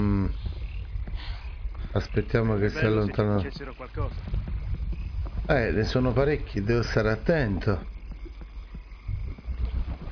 Mm. Aspettiamo che si allontanano. Eh, ne sono parecchi, devo stare attento.